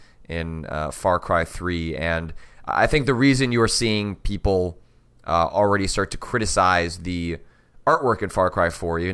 in uh, Far Cry 3. And I think the reason you're seeing people already start to criticize the artwork in Far Cry 4, even